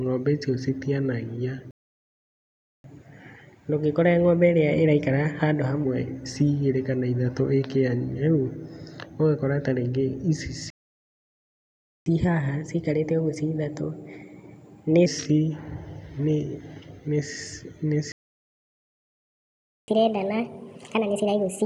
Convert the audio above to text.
ng'ombe icio citianagia. Ndũngĩkora ng'ombe ĩrĩa ĩraikara handũ hamwe ci igĩrĩ kana ithatũ ikĩania. Rĩu ũgakora ta rĩngĩ ici ci haha cikarĩte ũguo ci ithatũ, nĩcirendana kana nĩciraigu